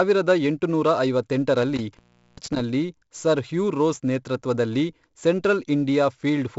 ಸಾವಿರದ ಎಂಟುನೂರ ಐವತ್ತೆಂಟರಲ್ಲಿ, ಮಾರ್ಚ್ನಲ್ಲಿ, ಸರ್ ಹ್ಯೂ ರೋಸ್ ನೇತೃತ್ವದಲ್ಲಿ ಸೆಂಟ್ರಲ್ ಇಂಡಿಯಾ ಫೀಲ್ಡ್